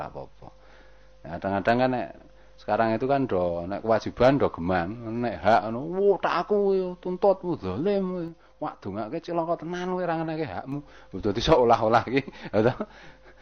rapopo. kadang-kadang kan nek, sekarang itu kan do nek kewajiban do geman nek hak anu wo tak aku tuntut wo zalim wak dongake cilaka tenan kowe ra ngeneke hakmu butuh iso olah-olah iki to